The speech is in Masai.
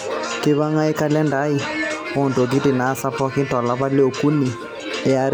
keipangae kalenda ai ontokitin naasa pooki tolapa liokuni e